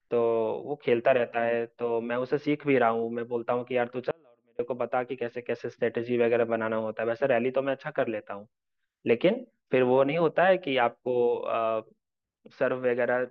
तो वो खेलता रहता है तो मैं उसे सीख भी रहा हूँ मैं बोलता हूँ कि यार तू चल को बता कि कैसे कैसे स्ट्रेटेजी वगैरह बनाना होता है वैसे रैली तो मैं अच्छा कर लेता हूँ लेकिन फिर वो नहीं होता है कि आपको सर्व वगैरह